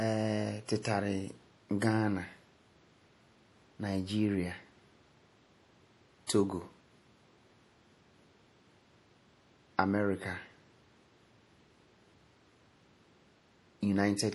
tu tari Ghana, Nigeria, Togo America, United